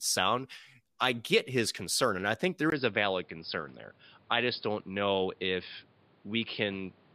sound. I get his concern, and I think there is a valid concern there. I just don't know if we can